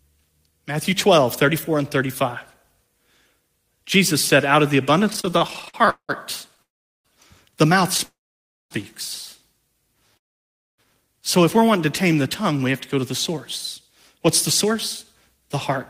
Matthew 12, 34 and 35. Jesus said, Out of the abundance of the heart, the mouth speaks. So if we're wanting to tame the tongue, we have to go to the source. What's the source? The heart.